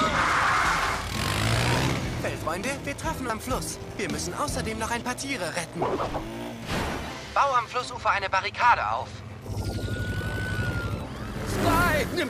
Abfällfreunde, wir treffen am Fluss. Wir müssen außerdem noch ein paar Tiere retten. Bau am Flussufer eine Barrikade auf. Sky, nimm